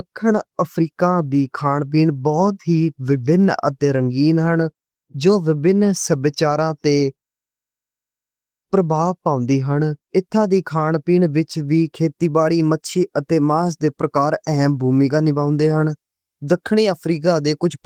دکھنی افریقہ وی کھان پین بہت ہی ویبھن اتے رنگین ہے۔ جو ویبھن سبھیاچاران تے پربھاواں دی ہن۔ ایتھے دی کھان پین وچ وی کھیتی باڑی، مچھّی اتے ماس دے پرکار اہم بھومکا نبا٘ؤندے ہن۔ دکھنی افریقہ دے کجھ